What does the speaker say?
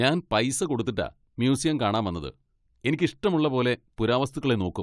ഞാൻ പൈസ കൊടുത്തിട്ടാ മ്യൂസിയം കാണാൻ വന്നത് , എനിക്ക് ഇഷ്ടമുള്ള പോലെ പുരാവസ്തുക്കളെ നോക്കും!